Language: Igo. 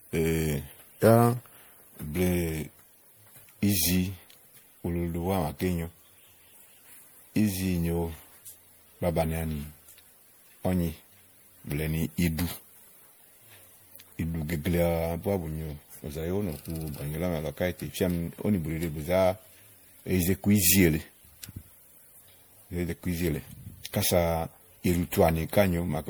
yáá blɛ̀ɛ íze uluulu búá maaké nyo ízi nyòo ba bànià nì ɔ̀nyi blɛ̀ɛ ni iɖu ìɖu geglea búá bù nyo, ú zàyi ówò nɔ̀ku ògò ànyì lɔ ámi álɔ káèè tè ì fía ɔmi ówó nì bùɖìɖe bù zá eyize iku ízi èle eyize iku ízi èle kása iɖutu àni ká nyòo màaké